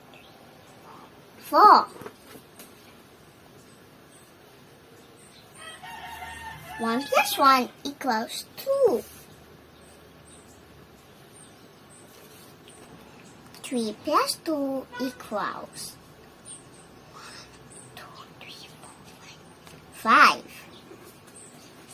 Four. 1 plus 1 equals 2. 3 plus 2 equals 5.